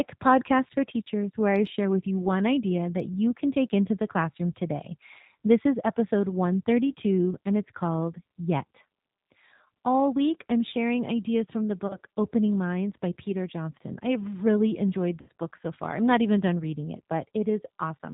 podcast for teachers where I share with you one idea that you can take into the classroom today. This is episode 132, and it's called Yet. All week, I'm sharing ideas from the book Opening Minds by Peter Johnston. I have really enjoyed this book so far. I'm not even done reading it, but it is awesome.